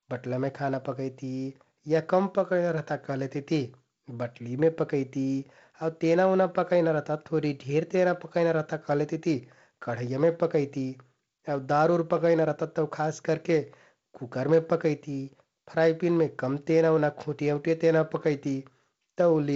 बटलामे खाना पकैति या कम पकैना रहता कहलेतिति बटुलिमे पकैति आउ तेना उना पकैना रहता । थोरि ढेर तेना पकैना रहता कहलेतिति कढैयामे पकैति आउ दार उर पकैना रहता तौ खास करके कुकरमे पकैति, फ्राइपिनमे कम तेना उना खुँटिया उँटिया तेना पकैति । तौलि,